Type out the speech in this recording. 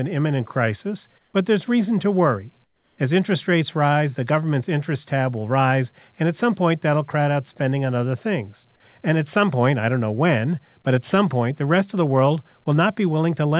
an imminent crisis, but there's reason to worry. As interest rates rise, the government's interest tab will rise, and at some point that'll crowd out spending on other things. And at some point, I don't know when, but at some point, the rest of the world will not be willing to lend